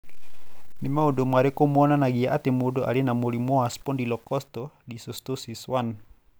Nĩ maũndũ marĩkũ monanagia atĩ mũndũ arĩ na mũrimũ wa Spondylocostal dysostosis 1?